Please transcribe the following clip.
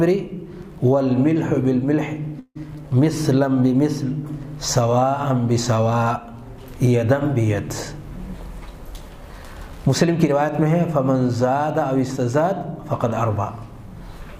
والملح بالملح مثلا بمثل سوا ام بسوا یدم بیت مسلم کی روایت میں ہے فمن زاد او استزاد فقد اربا